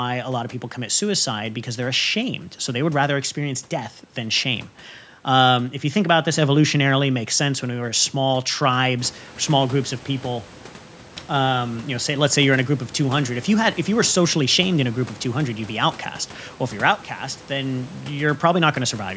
a lot of people commit suicide because they're ashamed. So they would rather experience death than shame. Um, if you think about this evolutionarily, makes sense when we were small tribes, small groups of people. Um, you know, say let's say you're in a group of 200. If you had, if you were socially shamed in a group of 200, you'd be outcast. Well, if you're outcast, then you're probably not going to survive.